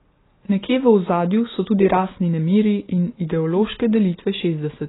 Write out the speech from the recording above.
Nekje v ozadju so tudi rasni nemiri in ideološke delitve šestdesetih.